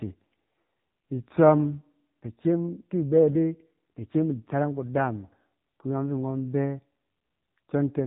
itsɔm da kyem, ki ibɛ ide ida kyem idi tarang kudaam kayɔng fi ngɔn bɛ kyɔnte